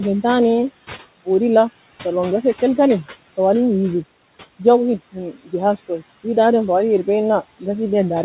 fentani boudi la talon ghasei ka elkani, tawali weagi, jawi جهاز toye. Wida adem twali ga erbaie ghasibaei